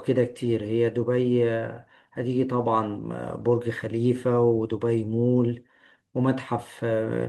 كده كتير هي دبي هتيجي طبعا برج خليفة ودبي مول ومتحف